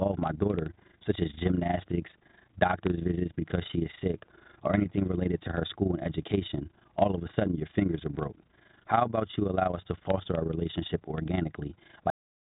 involve my daughter, such as gymnastics, doctor's visits because she is sick, or anything related to her school and education, all of a sudden your fingers are broke. How about you allow us to foster our relationship organically,